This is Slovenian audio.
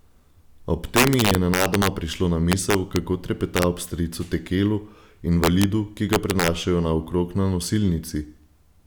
Ob tem ji je nenadoma prišlo na misel, kako trepeta ob stricu Tekelu, invalidu, ki ga prenašajo naokrog na nosilnici.